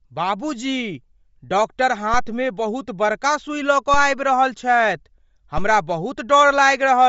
बाबूजी, डाक्टर हाथमे बहुत बड़का सुई लऽ कऽ आबि रहल छथि। हमरा बहुत डर लागि रहल